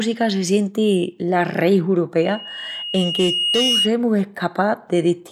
música se sienti la reís uropea enque tous semus escapás de